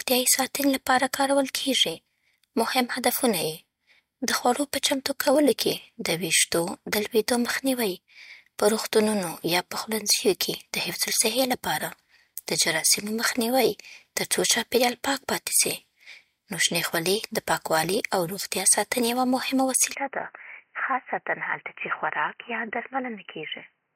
روغتیايي ساتنې لپاره کارول کېږي. مهم هدفونه‌یې: د خوړو په چمتو کولو کې د ویښتو د لوېدو مخنیوی. په روغتونونو یا پخلنځیو کې د حفظ الصحې لپاره د جراثیمو مخنیوی، ترڅو چاپېریال پاک پاتې سي. نو شنې خولې د پاکوالي او روغتیا ساتنې یوه مهمه وسیله ده، خاصتاً هلته چې خوراک یا درملنه کېږي.